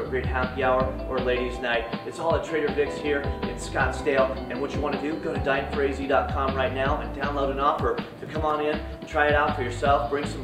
a great happy hour or ladies' night. It's all at Trader Vic's here in Scottsdale. And what you want to do, go to dineforaz.com right now and download an offer to come on in, try it out for yourself, bring some